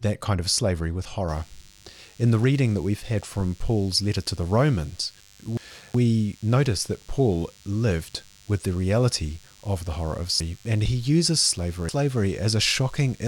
that kind of slavery with horror. In the reading that we've had from Paul's letter to the Romans, we notice that Paul lived with the reality of the horror of slavery, and he uses slavery as a shocking